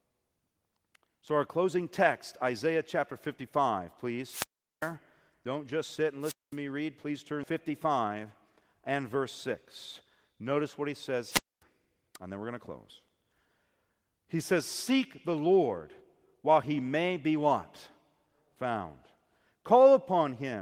So, our closing text, Isaiah chapter 55, please Don't just sit and me read, please turn 55 and verse 6. Notice what he says and then we're going to close. He says, Seek the Lord while he may be what? Found. Call upon him